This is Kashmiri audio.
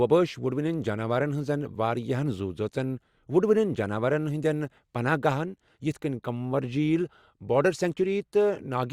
ووبٲش وُڑوٕنۍ جاناوارَن ہٕنٛزن واریاہن زوذٲژَن وُڑوٕنٮ۪ن جاناوارَن ہٕنٛدٮ۪ن پناہ گاہَن یِتھ کٔنۍ کنور جیٖل بٲرڈ سینکچری تہٕ ناگی